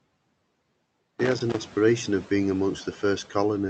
He has an aspiration of being amongst the first colony